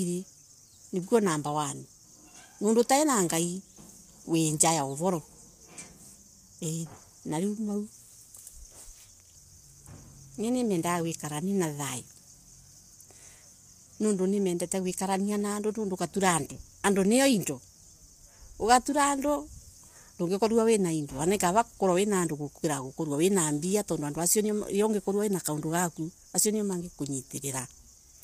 nikuo namba one tondo utai nan gai wi njaa ya uvoro, nie nimendete gwikalania na andu tondo nio indo ugatura andu ndungikorwa wan a indo ana kava wina andu gukira wina indo tondo andu acio we na kaundu gaku acio nio mangekunyitirira.